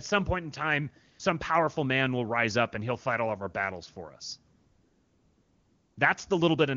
some point in time, some powerful man will rise up and he'll fight all of our battles for us. That's the little bit of